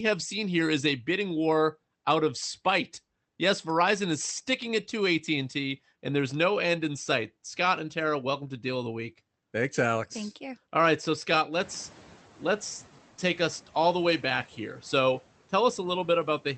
have seen here is a bidding war out of spite. Yes, Verizon is sticking it to AT&T, and there's no end in sight. Scott and Tara, welcome to Deal of the Week. Thanks, Alex. Thank you. All right, so Scott, let's let's take us all the way back here. So, tell us a little bit about the